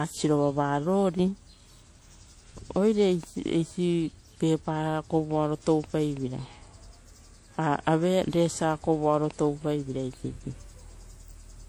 sirova, varori oire eisi resa kovoaro toupaiveira.